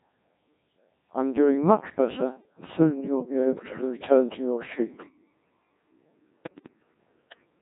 I'm doing much better, and soon you'll be able to return to your sheep.